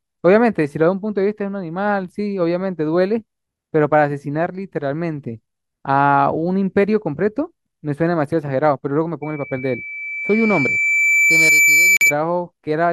Obviamente, si lo veo de un punto de vista de un animal, sí, obviamente duele, pero para asesinar literalmente a un imperio completo me suena demasiado exagerado, pero luego me pongo en el papel de él. Soy un hombre que me retiré de mi trabajo, que era